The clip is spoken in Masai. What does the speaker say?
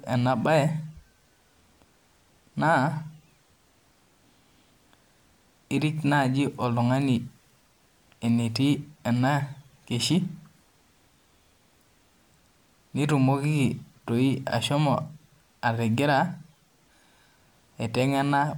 ena baye naa irik naaji oltung'ani enetii ena keshiu nitumoki ashomo aiteng'en